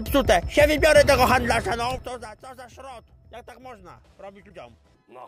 zepsute. Się wybiorę tego handlarza, no to za, co za szrot. Jak tak można robić ludziom? No,